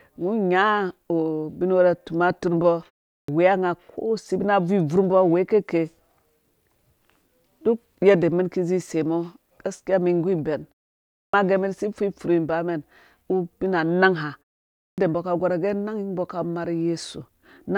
ungo inyaɔ u binwɛrɛ uto matormbɔ awea ko sesina abvur ibvuhumbɔ awekeke duk yede umɛn ki izi isei mɔ gaskiya umɛn igu ibɛn kama gɛɛ umɛn si bvui ipfuri inbamɛn ubina anang ha yede umbɔ aka agɔr gɛ anang umbɔ aka amar uyesu anang